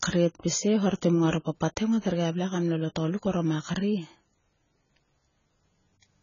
Akre tpis hr hortgem nguaro papat he ngot hergia vle kam lol o tgoluk orom a kre he.